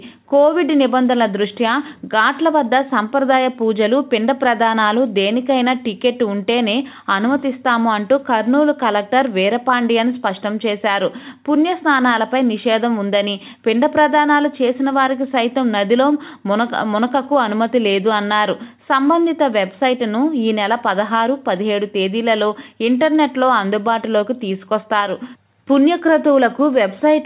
Covid నిబంధనల దృష్ట్యా ఘాట్ల వద్ద సంప్రదాయ పూజలు పిండ ప్రదానాలు దేనికైనా టికెట్ ఉంటేనే అనుమతిస్తాము అంటూ కర్నూలు కలెక్టర్ వీరపాండియన్ స్పష్టం చేశారు పుణ్యస్నానాలపై నిషేధం ఉందని పిండ ప్రదానాలు చేసిన వారికి సైతం నదిలో మునక మునకకు అనుమతి లేదు అన్నారు సంబంధిత వెబ్సైట్ను ఈ నెల పదహారు పదిహేడు తేదీల ప్రక్రియలో ఇంటర్నెట్లో అందుబాటులోకి తీసుకొస్తారు పుణ్యక్రతువులకు వెబ్సైట్లో